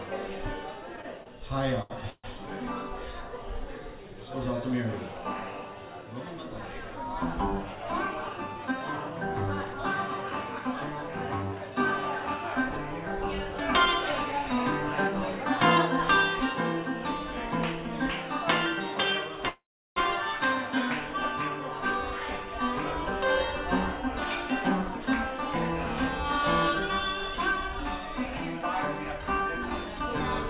High up. This goes out to Mary. Love of my life.